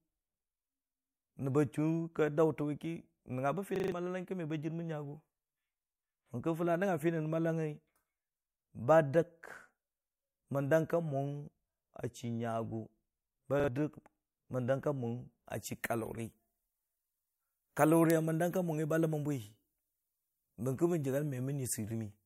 nəb ba chuu ka daʊtən wʊ kii n'nəngnga bə fini nən mulalang kime ba jirmən nyagʊ, bərki a fʊla nəngnga fini nən mulalangngi ba dəg məndang ka mʊn a chii nyagʊ, ba dəg məndang ka mʊn a chii kaluri kaluri a məndang ka mʊn ba ləmən bwi bərki bən jəggan me mən ni sɨrəmmi,